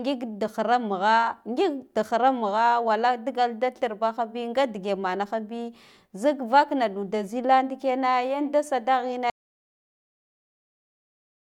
gig dik hira mugha ngig dik hira mugha wala digal da therbahabi nga dege manahabi zik vakna nduda zila ndikena yan da sadaghine da